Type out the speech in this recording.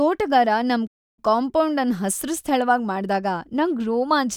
ತೋಟಗಾರ ನಮ್ ಕಾಂಪೌಂಡ್ ಅನ್ ಹಸ್ರು ಸ್ಥಳವಾಗ್ ಮಾಡ್ದಾಗ ನಂಗ್ ರೋಮಾಂಚನ